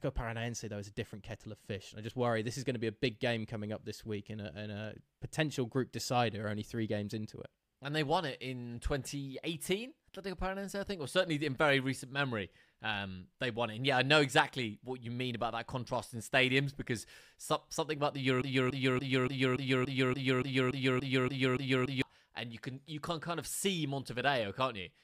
Paranaense, though, is a different kettle of fish. And I just worry this is going to be a big game coming up this week and a, potential group decider only three games into it. And they won it in 2018, Atletico Paranaense, I think, or certainly in very recent memory. Um, they won it. And yeah, I know exactly what you mean about that contrast in stadiums because so- something about the Uruguayan and you can you can kind of see Montevideo, can't you?